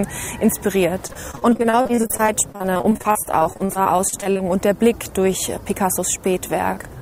inspiriert. Und genau diese Zeitspanne umfasst auch unsere Ausstellung und der Blick durch Picassos Spätwerk.